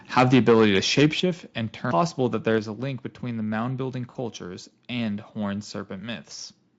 have the ability to shapeshift, and turn possible that there is a link between the mound building cultures and horned serpent myths.